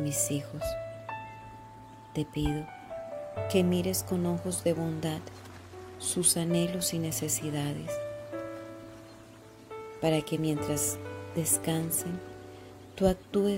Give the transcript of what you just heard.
mis hijos. Te pido que mires con ojos de bondad sus anhelos y necesidades, para que mientras descansen, tú actúes